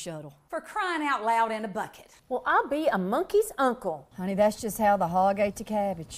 shuttle. For crying out loud in a bucket. Well, I'll be a monkey's uncle. Honey, that's just how the hog ate the cabbage.